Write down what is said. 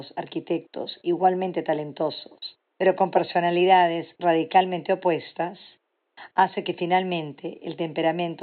arquitectos igualmente talentosos, pero con personalidades radicalmente opuestas, hace que finalmente el temperamento